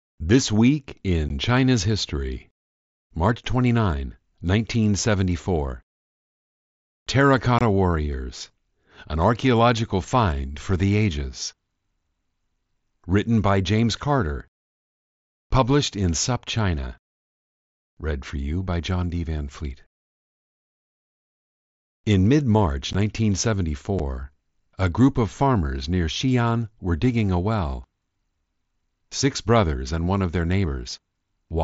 This Week in China's History, March 29, 1974. Terracotta Warriors An Archaeological Find for the Ages. Written by James Carter. Published in Sup China. Read for you by John D. Van Fleet. In mid March 1974, a group of farmers near Xi'an were digging a well six brothers and one of their neighbors, Wang